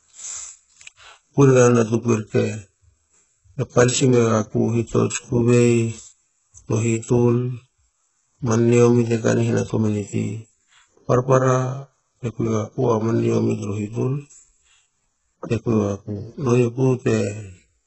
kuienga nona tukui rke te palsi megakua hitots kukubei nu hitul. man niomi te kani hna komuniti. Parpara kate kui gaku aman niomi tru hitul tekui gaku noniku te